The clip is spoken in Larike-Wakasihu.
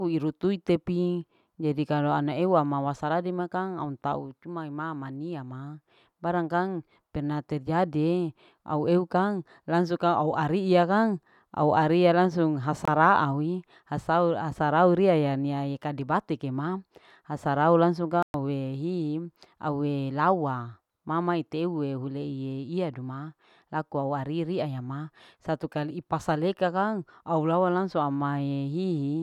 uhiru tute pi jadi kalu au eu ma wasaladi kang cuma imama niama bearang kang pernah terjadi aueu kang langsung kang au ariia kang au ariia langsung kang auariia langsung au saraa auii asau asarau ria ya miea kade batik ya mam asarau langsung aue him aue laua mama ite ue hule iye iya duma lako au wariria ya ma satu kali ipasaleka kang au lawa langdung ama hihi